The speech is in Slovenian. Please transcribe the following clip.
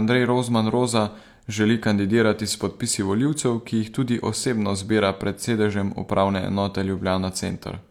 Andrej Rozman Roza želi kandidirati s podpisi volivcev, ki jih tudi osebno zbira pred sedežem upravne enote Ljubljana center.